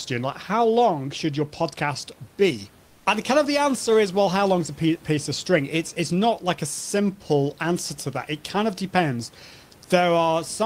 Like, how long should your podcast be? And kind of the answer is, well, how long's a piece of string? It's it's not like a simple answer to that. It kind of depends. There are some